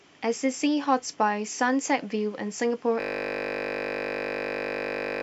Assisi Hospice Sunset View and Singapore